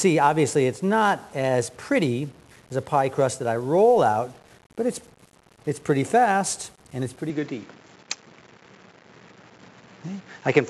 see, obviously, it's not as pretty is a pie crust that I roll out, but it's, it's pretty fast and it's pretty good to eat. Okay. I can